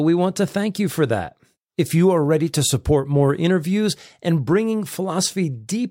we want to thank you for that. If you are ready to support more interviews and bringing philosophy deeper